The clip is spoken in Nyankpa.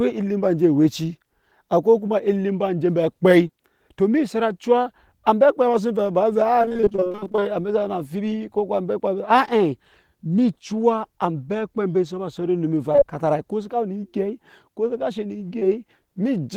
elim ba enje ewɛci akwai kuma enje ambe akpɛi to emi set a cuwa ambe akpɛi ema sen vɛ nɛ ba emi cuwa ambe sa we na amfibi ko kuwa ambe sa we na amfibi ko kuwa ambe akpɛpi emi cuwa ambe akpe sa ba ka we ne egyai ko sa ka she ne egyei emije